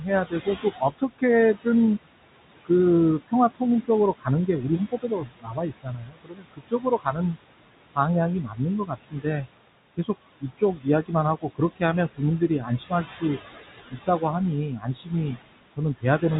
되고 그 어떻게든 그 평화 통일 쪽으로 가는 게 우리 헌법에도 나와 있잖아요. 그러면 그쪽으로 가는 방향이 맞는 것 같은데 계속 이쪽 이야기만 하고 그렇게 하면 국민들이 안심할 수 있다고 하니 안심이 저는 돼야 되는